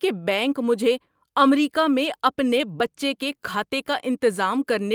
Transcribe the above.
کہ بینک مجھے امریکہ میں اپنے بچے کے کھاتے کا انتظام کرنے